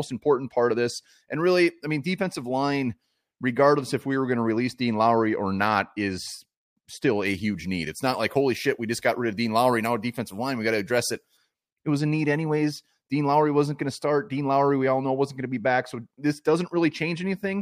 important part of this. And really, I mean, defensive line regardless if we were going to release Dean Lowry or not, is still a huge need. It's not like, holy shit, we just got rid of Dean Lowry. Now, defensive line, we got to address it. It was a need, anyways. Dean Lowry wasn't going to start. Dean Lowry, we all know, wasn't going to be back. So this doesn't really change anything